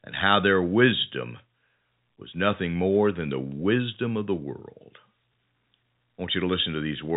and how their wisdom was nothing more than the wisdom of the world. I want you to listen to these